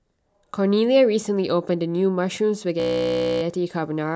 Cornelia recently opened a new Mushroom Spaghetti Carbonara